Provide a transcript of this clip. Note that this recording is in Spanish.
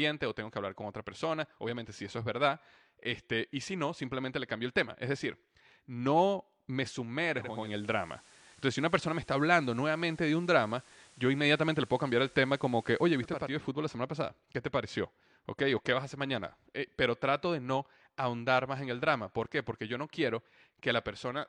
pendiente o tengo que hablar con otra persona. Obviamente, si eso es verdad. Este, y si no, simplemente le cambio el tema. Es decir, no me sumerjo en el drama. Entonces, si una persona me está hablando nuevamente de un drama, yo inmediatamente le puedo cambiar el tema como que, oye, ¿viste el partido de fútbol la semana pasada? ¿Qué te pareció? ¿O qué vas a hacer mañana? Eh, pero trato de no ahondar más en el drama. ¿Por qué? Porque yo no quiero que la persona